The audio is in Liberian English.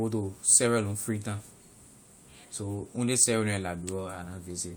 to sierra leone freetown so only sierra leone and liberia I na visit.